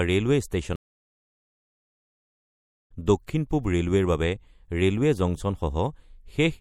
railway station দক্ষিণ-পূব ৰেলৱেৰ বাবে ৰেলৱে জংচন সহ শেষ